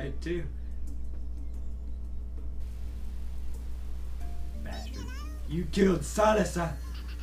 do. Bastard. You killed Salisa.